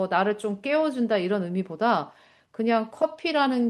나를 좀 깨워준다 이런 의미보다 그냥 커피라는